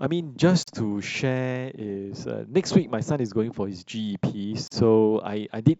I mean just to share is uh next week my son is going for his G_E_P so I I did